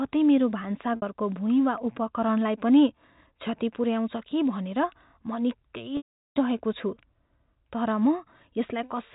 कतै मेरो भान्साघरको भुईँ वा उपकरणलाई पनि क्षति पुऱ्याउँछ कि भनेर म निकै डराइरहेको छु, तर म यसलाई कसै